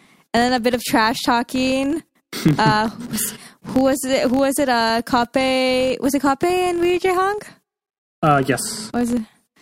then a bit of trash talking. uh, who, was, it? Who was it? Uh, Carpe was it Carpe and Ryu Jae Hong? Uh, yes. was it?